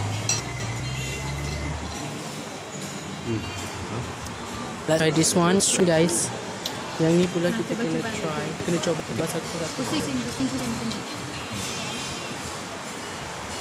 hmm. let's try this one guys yang ni pula kita coba, kena try kita kena coba satu satu pusing pusing pusing